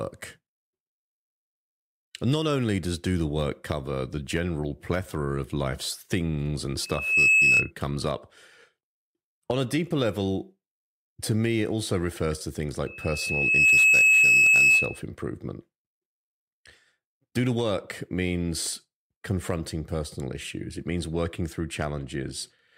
work not only does Do the Work cover the general plethora of life's things and stuff that, you know, comes up, on a deeper level, to me, it also refers to things like personal introspection and self improvement. Do the work means confronting personal issues, it means working through challenges,